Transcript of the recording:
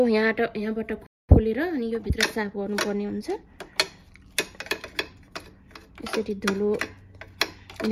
यहाँबाट यहाँबाट खोलेर अनि यो भित्र साफ गर्नुपर्ने हुन्छ यसरी धुलोले